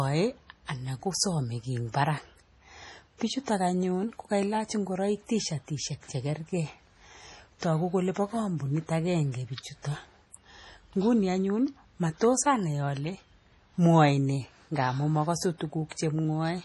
saaee ana kosamei kii eng barak. Bichuto anyun kokailach ingoroik tishatishek chekergei taguu kole bo kampunit agenge. Bichuto nguni anyun matosanai alee mwaemee amuu makasu tukuk chemwoe.